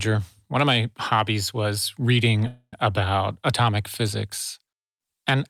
one of my hobbies was reading about atomic physics. And